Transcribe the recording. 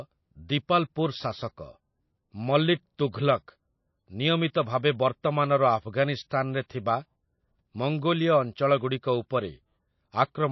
ଦିପାଲ୍‌ପୁର୍‌ ଶାସକ, ମଲିକ୍ ତୁଘ୍‌ଲକ୍‌, ନିୟମିତ ଭାବେ ବର୍ତ୍ତମାନର ଆଫଗାନିସ୍ତାନରେ ଥିବା ମଙ୍ଗୋଲୀୟ ଅଞ୍ଚଳଗୁଡ଼ିକ ଉପରେ ଆକ୍ରମଣ